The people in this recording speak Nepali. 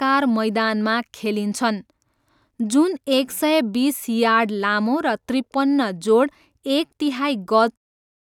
मैदानमा खेलिन्छन्, जुन एक सय बिस यार्ड लामो र त्रिपन्न जोड एक तिहाइ गज चौडा